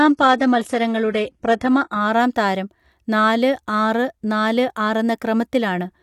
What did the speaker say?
മൂന്നാംപാദ മൽസരങ്ങളുടെ പ്രഥമ ആറാം താരം നാല് ആറ് നാല് ആറെന്ന ക്രമത്തിലാണ്